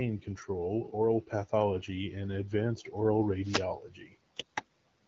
pain control, oral pathology, and advanced oral radiology.